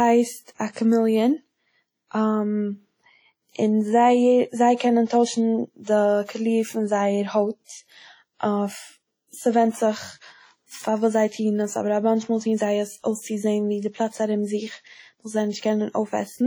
ס'הייסט א קאמיליען און זייער זיי קענען טוישן די קאליר פון זייער הויט אויף... ס'ווענדט זיך פארוואס זיי טוהן עס אבער א באנטש מאל טוהן זיי עס אויסצוזעהן אזוי ווי די פלאץ ארום זיך מ'זאל זיי נישט קענען אויפעסן,